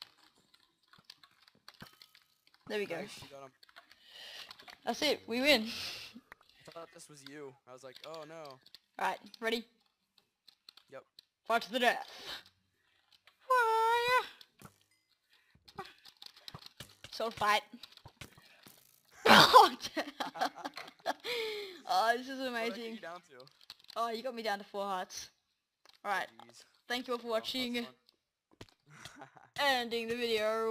There we go. Nice, That's it. We win. I thought this was you. I was like, oh no. Alright, ready? Yep. Fight to the death. so fat. oh, this is amazing. You oh, you got me down to four hearts. Alright. Thank you all for watching. Ending the video